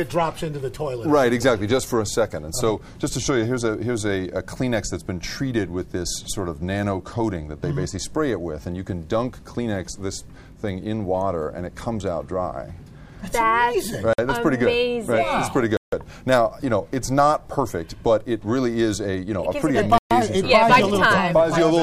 if, it drops into the toilet. Right, exactly, just for a second. And uh -huh. so uh-huh. just to show you, here's, a, here's a, a, Kleenex that's been treated with this sort of nano coating that they mm -hmm. basically spray it with, and you can dunk Kleenex, this thing, in water, and it comes out dry. That's that's amazing. Right, that's pretty good. Right, wow. that's pretty good. Now, you know, it's not perfect, but it really is a you know a pretty amazing. Buys, it yeah, buys, you a little time. time. Buys you a little